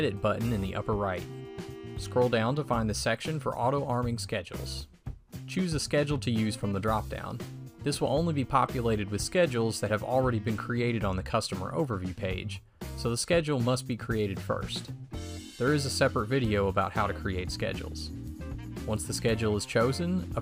Edit button in the upper right. Scroll down to find the section for auto arming schedules. Choose a schedule to use from the dropdown. This will only be populated with schedules that have already been created on the customer overview page, so the schedule must be created first. There is a separate video about how to create schedules. Once the schedule is chosen, a